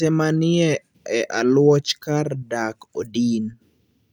tee manie e aluoch kar dak odin.